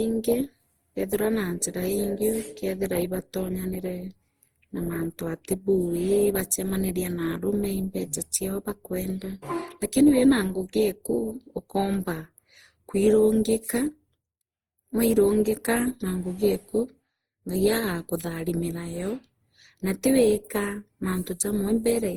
iingi bethira na njira iingi ukethira ibatonyanire naa mantu atibui Ibachemanirie naarumo iimbocha chiao bakwende lakini wina ngugi eku ukoomba kwirungika wairungika na ngugi eku Ngai agakutharimika yoo naa tiwika mantu jamwe mbele